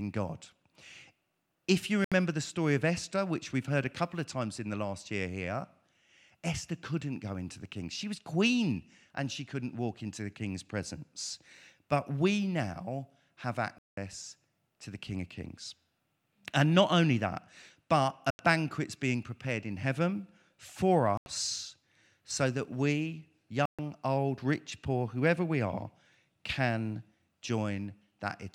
God. If you remember the story of Esther, which we've heard a couple of times in the last year here, Esther couldn't go into the king. She was queen and she couldn't walk into the king's presence. But we now have access to the King of Kings. And not only that, but a banquet's being prepared in heaven for us so that we, young, old, rich, poor, whoever we are, can join that